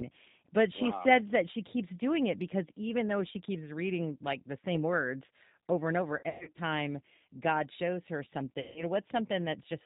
But she wow. said that she keeps doing it because even though she keeps reading like the same words over and over every time God shows her something, know, what's something that's just